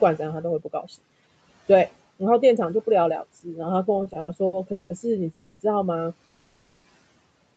管怎样他都会不高兴。对，然后店长就不了了之，然后他跟我讲说，可是你知道吗？